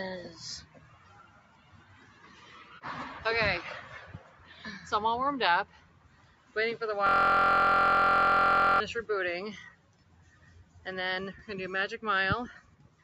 is. Okay, so I'm all warmed up, waiting for the watch finish rebooting, and then we're gonna do Magic Mile.